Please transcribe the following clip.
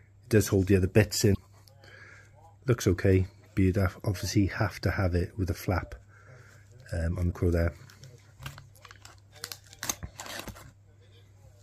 It does hold the other bits in. Looks okay, but you'd have, obviously have to have it with a flap um, on Velcro there.